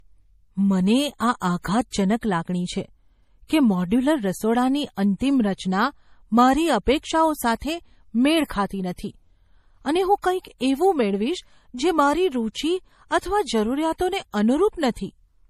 મને આ આઘાતજનક લાગણી છે કે મોડ્યુલર રસોડાની અંતિમ રચના મારી અપેક્ષાઓ સાથે મેળ ખાતી નથી, અને હું કંઈક એવું મેળવીશ જે મારી રુચિ અથવા જરૂરિયાતોને અનુરૂપ નથી.